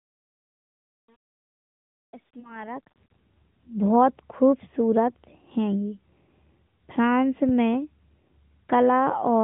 चर्च संबंधी स्मारक बहुत खूबसूरत हेंगी। फ्रांस में कला और